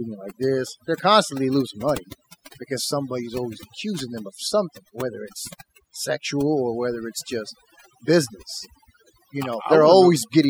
me like this. They're constantly losing money because somebody's always accusing them of something, whether it's sexual or whether it's just business. You know, I, they're I always know.